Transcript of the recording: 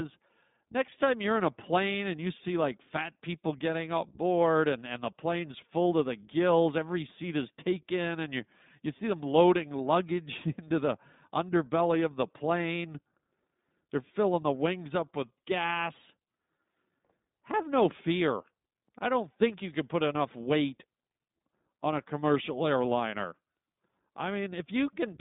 is next time you're in a plane and you see like fat people getting up board and, and the plane's full to the gills, every seat is taken and you you see them loading luggage into the underbelly of the plane. They're filling the wings up with gas. Have no fear. I don't think you can put enough weight on a commercial airliner. I mean, if you can